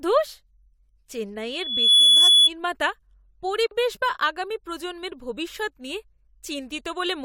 ধুস, চেন্নাইয়ের বেশিরভাগ নির্মাতা পরিবেশ বা আগামী প্রজন্মের ভবিষ্যৎ নিয়ে চিন্তিত বলে তো